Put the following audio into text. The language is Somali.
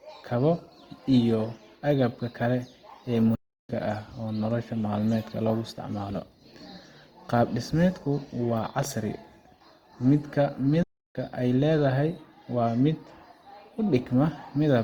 kawoo iyo agabka kale oo muhiimka ah oo nolol malmedka loo istacmalo. Qaab dismedku waa casrii midibka ay leedhahay waa mid u digma